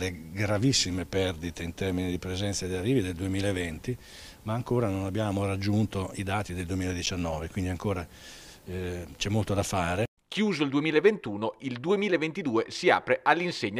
delle gravissime perdite in termini di presenza di arrivi del 2020, ma ancora non abbiamo raggiunto i dati del 2019, quindi ancora eh, c'è molto da fare. Chiuso il 2021, il 2022 si apre all'insegna